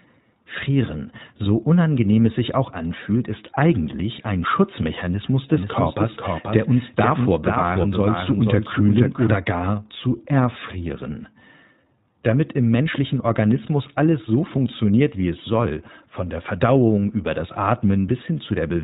Frieren, so unangenehm es sich auch anfühlt, ist eigentlich ein Schutzmechanismus des Körpers, der uns davor bewahren soll, zu unterkühlen oder gar zu erfrieren damit im menschlichen Organismus alles so funktioniert, wie es soll, von der Verdauung über das Atmen bis hin zu der